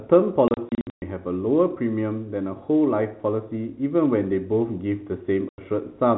term policy may have a lower premium than a whole life policy even when they both give the same assured